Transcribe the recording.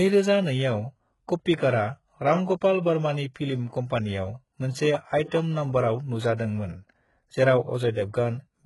2002 आव, कोप्पिकरा राम गोपाल वर्मानि फिल्म कंपनीआव मोनसे आइटम नमबराव नुजादोंमोन जेराव अजय देवगन,